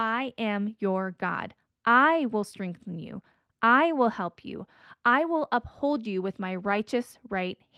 I am your God. I will strengthen you. I will help you. I will uphold you with my righteous right